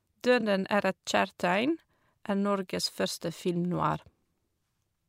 "Døden er et kjærtegn" er Norges første film-noir.